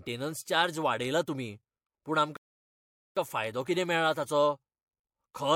Maintenance charge वाडयला तुमी, पूण आमकां फायदो कितें मेळ्ळा ताचो? खर